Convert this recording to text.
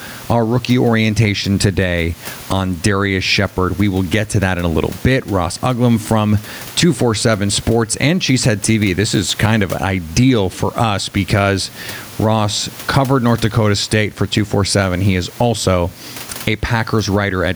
Our rookie orientation today on Darrius Shepherd. We will get to that in a little bit. Ross Uglem from 247 Sports and Cheesehead TV. This is kind of ideal for us because Ross covered North Dakota State for 247. He is also a Packers writer at